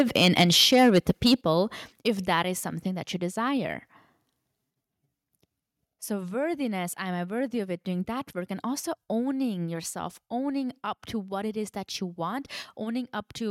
live in and share with the people if that is something that you desire. So, worthiness, am I worthy of it? Doing that work and also owning yourself, owning up to what it is that you want, owning up to